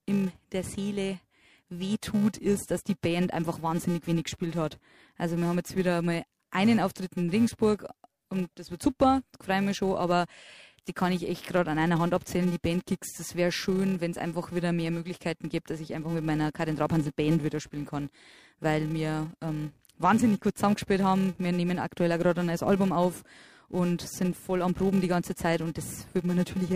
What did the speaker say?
in der Seele wehtut, ist, dass die Band einfach wahnsinnig wenig gespielt hat. Also wir haben jetzt wieder mal einen Auftritt in Regensburg und das wird super, freue mich schon, aber die kann ich echt gerade an einer Hand abzählen, die Bandkicks. Das wäre schön, wenn es einfach wieder mehr Möglichkeiten gibt, dass ich einfach mit meiner Karin Traupansel Band wieder spielen kann, weil wir ähm, wahnsinnig gut zusammengespielt haben. Wir nehmen aktuell gerade ein neues Album auf und sind voll am Proben die ganze Zeit und das würde man natürlich ja